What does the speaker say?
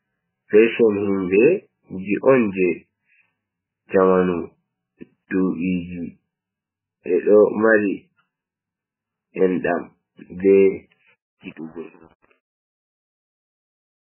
Persian himbe ji on je jamanu dubiji be do mari endam be yidugo himbe be